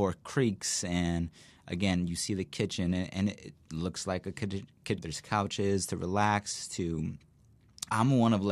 creaks, and again, you see the kitchen, and, and it looks like a kitchen there's couches to relax. To I'm one of